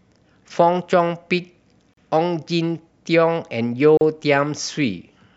Fong Chong Pik Ong Jin Teong and Yeo Tiam Siew